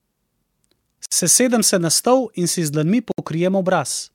Sesedem se na stol in si z dlanmi pokrijem obraz.